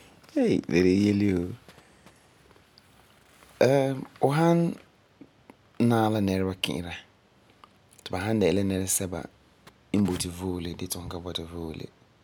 eiii la de la yelw yoo. Fu san naɛ la nɛreba ki'ira ti ba san dɛna la nɛrsɔba n boti voole gee ti sum ka bɔta voole